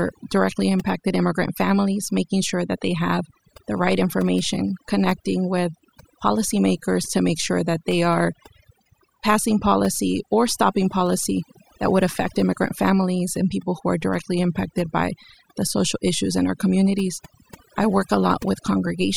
directly impacted immigrant families, making sure that they have the right information, connecting with policymakers to make sure that they are passing policy or stopping policy that would affect immigrant families and people who are directly impacted by the social issues in our communities. I work a lot with congregations